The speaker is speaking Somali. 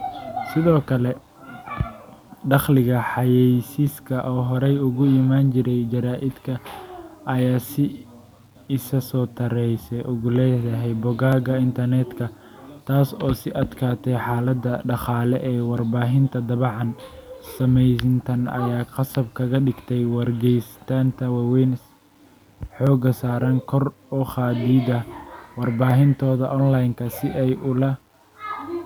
Sidoo kale, dakhliga xayeysiiska oo horey uga iman jiray jaraa’idka ayaa si isa soo taraysa ugu leexday bogagga internetka, taas oo sii adkaysay xaaladda dhaqaale ee warbaahinta daabacan. Saamayntan ayaa khasab kaga dhigtay wargeysyada waaweyn sida Daily Nation iyo The Standard inay xoogga saaraan kor u qaadidda warbaahintooda online-ka si ay ula